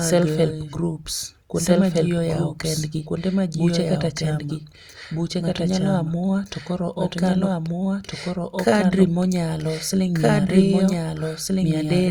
mag self help groups kwonde ma jii oyaw kend gi. Buche kata chama. Ng'ato nyalo amua to koro okano kadri monyalo siling' mia